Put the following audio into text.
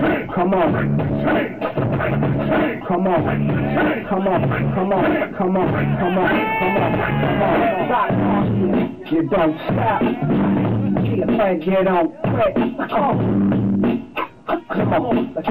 chain, come on, break the chain, break the chain, come on, break the chain come on, come on, come on, come on, come on, come on, stop. You don't stop. You can't get on quick. Come on. Come on.